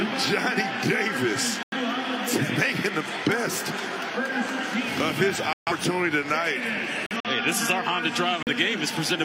Johnny Davis making the best of his opportunity tonight. Hey, this is our Honda Drive the Game. It's presented